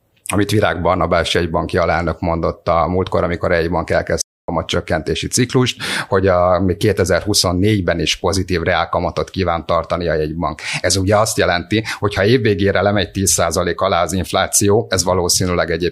amit Virág Barnabás egy banki alelnök mondott a múltkor, amikor egy bank elkezdte kamatcsökkentési ciklust, hogy a, még 2024-ben is pozitív reálkamatot kíván tartani a jegybank. Ez ugye azt jelenti, hogy ha évvégére lemegy 10% alá az infláció, ez valószínűleg